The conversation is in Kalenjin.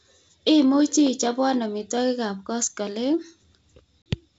Imuchi ichabwan amitwagik ab koskoleng'